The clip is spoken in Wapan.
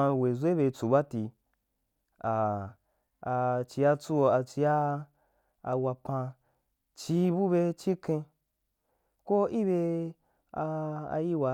we ʒi ibe tsu baadati, a chia tsu ba e wapan chii bube chiken, ko ibe a yiwaa